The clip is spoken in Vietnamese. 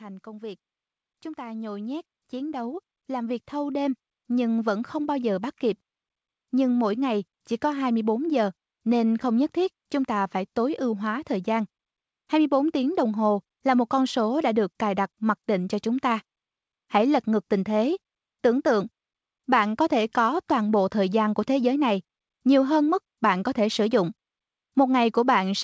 thành công việc. Chúng ta nhồi nhét, chiến đấu, làm việc thâu đêm nhưng vẫn không bao giờ bắt kịp. Nhưng mỗi ngày chỉ có 24 giờ nên không nhất thiết chúng ta phải tối ưu hóa thời gian. 24 tiếng đồng hồ là một con số đã được cài đặt mặc định cho chúng ta. Hãy lật ngược tình thế. Tưởng tượng, bạn có thể có toàn bộ thời gian của thế giới này, nhiều hơn mức bạn có thể sử dụng. Một ngày của bạn sẽ